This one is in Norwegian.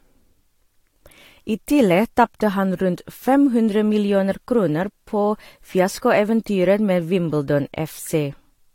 I tillegg tapte han rundt 500 millioner kroner på fiaskoeventyret med Wimbledon FC.